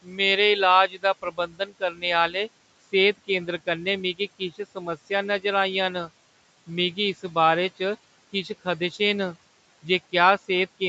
मेरे इलाज दा प्रबंधन करने आह्‌ले सेह्‌त केंदर कन्नै मिगी किश समस्यां नजर आइयां न। मिगी इस बारे च किश खदशे न जे क्या सेह्‌त